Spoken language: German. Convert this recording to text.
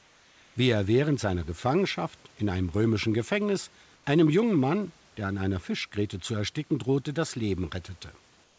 wie er während seiner Gefangenschaft in einem römischen Gefängnis einem jungen Mann, der an einer Fischgräte zu ersticken drohte, das Leben rettete.